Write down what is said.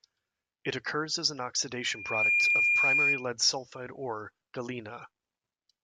It occurs as an oxidation product of primary lead sulfide ore, galena.